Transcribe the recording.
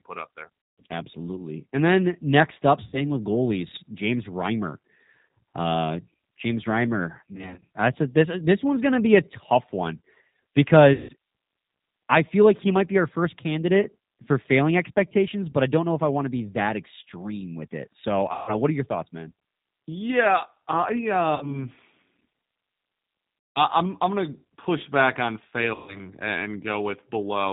put up there. absolutely. And then next up, staying with goalies, James Reimer. Uh, James Reimer, man, I said this this one's going to be a tough one because I feel like he might be our first candidate for failing expectations, but I don't know if I want to be that extreme with it. So I know. What are your thoughts, man? Yeah, I um, I'm I'm gonna push back on failing and go with below